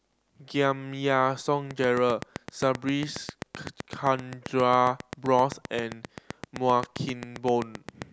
Giam Yean Song Gerald Subhas Chandra Bose and Keng Boon